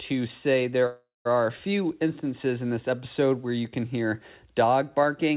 to say there are a few instances in this episode where you can hear dog barking